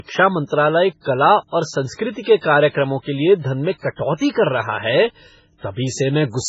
शिक्षा मंत्रालय कला और संस्कृति के कार्यक्रमों के लिए धन में कटौती कर रहा है तभी से मैं गुस्से